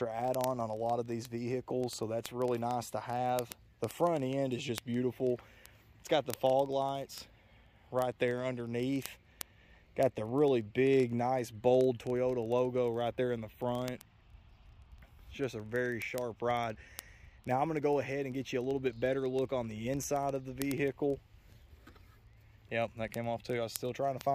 add-on on a lot of these vehicles so that's really nice to have the front end is just beautiful it's got the fog lights right there underneath got the really big nice bold toyota logo right there in the front it's just a very sharp ride now i'm going to go ahead and get you a little bit better look on the inside of the vehicle yep that came off too i was still trying to